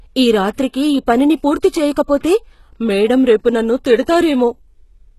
ఈ రాత్రికి ఈ పనిని పూర్తి చేయకపోతే, మేడమ్ రేపు నన్ను తిడతారేమో.